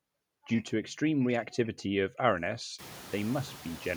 Due to extreme reactivity of arynes they must be